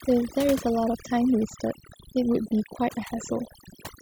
if there is a lot of time wasted it would be quite a hassle